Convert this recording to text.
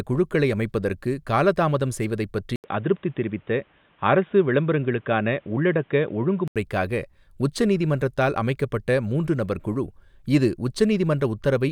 குழுக்களை அமைப்பதற்கு கால தாமதம் செய்வதைப் பற்றி அதிருப்தி தெரிவித்த, அரசு விளம்பரங்களுக்கான உள்ளடக்க ஒழுங்குமுறைக்காக உச்ச நீதிமன்றத்தால் அமைக்கப்பட்ட மூன்று நபர் குழு, இது உச்ச நீதிமன்ற உத்தரவை